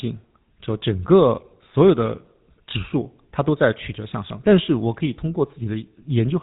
境，就整个所有的指数它都在曲折向上，但是我可以通过自己的研究和